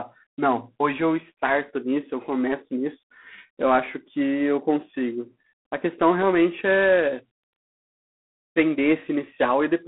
não, hoje eu starto nisso, eu começo nisso, eu acho que eu consigo. A questão realmente é entender esse inicial e depois